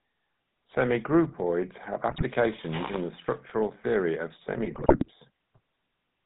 Semigroupoids have applications in the structural theory of semigroups.